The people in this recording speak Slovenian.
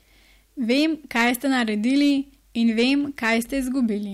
Vem, kaj ste naredili, in vem, kaj ste izgubili.